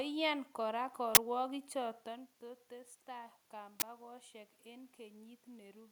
koinyan koraa kirwakiik chotok totesta kambakoshek eng kenyit nerube